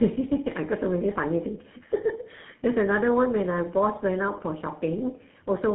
I got so many funny thing there's another one when my boss went out for shopping also